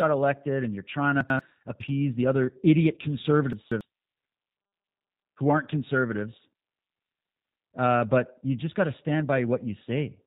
got elected and you're trying to appease the other idiot conservatives who aren't conservatives. Uh, but you just got to stand by what you say.